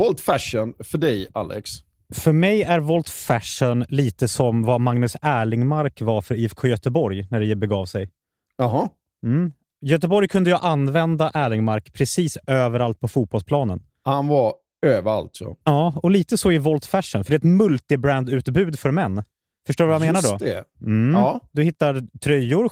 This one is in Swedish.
Volt Fashion för dig, Alex? För mig är Volt Fashion lite som vad Magnus Erlingmark var för IFK Göteborg när det begav sig. Jaha. Mm. Göteborg kunde jag använda Erlingmark precis överallt på fotbollsplanen. Han var överallt. Så. Ja, och lite så i Volt Fashion, för det är ett multibrand-utbud för män. Förstår du vad jag Just menar då? Det. Mm. Ja. Du hittar tröjor,